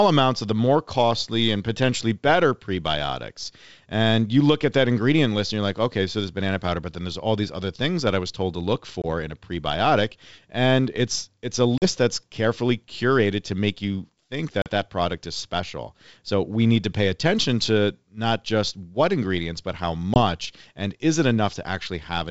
amounts of the more costly and potentially better prebiotics. And you look at that ingredient list and you're like, okay, so there's banana powder, but then there's all these other things that I was told to look for in a prebiotic. And it's it's a list that's carefully curated to make you think that that product is special. So we need to pay attention to not just what ingredients, but how much, and is it enough to actually have an